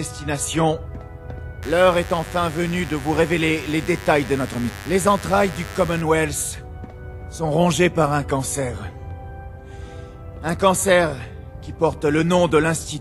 destination, l'heure est enfin venue de vous révéler les détails de notre mission. Les entrailles du Commonwealth sont rongées par un cancer. Un cancer qui porte le nom de l'Institut.